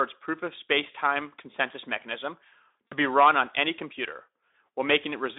its proof of space time consensus mechanism to be run on any computer, while making it